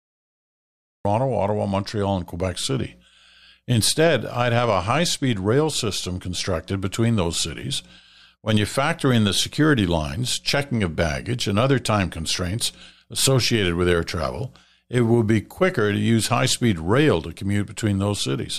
Toronto, Ottawa, Montreal, and Quebec City. Instead, I'd have a high speed rail system constructed between those cities. When you factor in the security lines, checking of baggage, and other time constraints associated with air travel, it would be quicker to use high speed rail to commute between those cities.